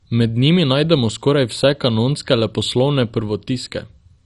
Med njimi najdemo skoraj vse kanonske leposlovne prvotiske.